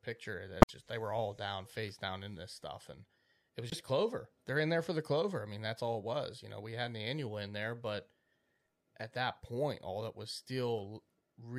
picture that just they were all down, face down in this stuff, and it was just clover. They're in there for the clover. I mean, that's all it was. You know, we had an annual in there, but at that point, all that was still